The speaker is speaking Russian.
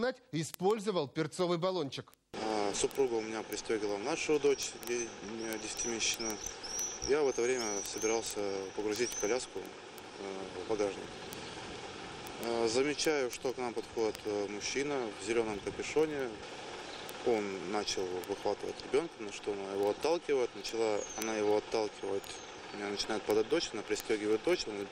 догнать, использовал перцовый баллончик. Супруга у меня пристегивала нашу дочь, 10-месячную. Я в это время собирался погрузить коляску э, в багажник. Э, замечаю, что к нам подходит э, мужчина в зеленом капюшоне. Он начал выхватывать ребенка, на что она его отталкивает. Начала она его отталкивать. У Меня начинает подать дочь, она пристегивает дочь, он